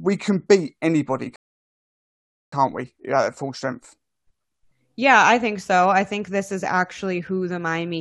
we can beat anybody, can't we, at full strength? Yeah, I think so. I think this is actually who the Miami